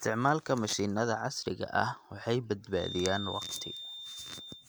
Isticmaalka mashiinnada casriga ah waxay badbaadiyaan waqti.